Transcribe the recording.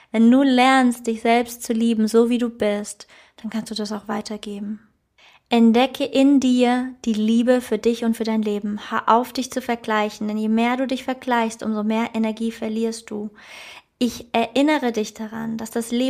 wenn du lernst, dich selbst zu lieben, so wie du bist, dann kannst du das auch weitergeben. Entdecke in dir die Liebe für dich und für dein Leben. Hör auf, dich zu vergleichen, denn je mehr du dich vergleichst, umso mehr Energie verlierst du. Ich erinnere dich daran, dass das Leben